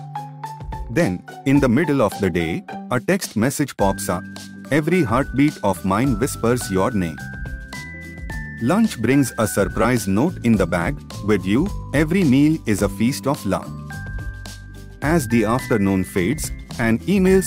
Then, in the middle of the day, a text message pops up. Every heartbeat of mine whispers your name. Lunch brings a surprise note in the bag. With you, every meal is a feast of love. As the afternoon fades, an email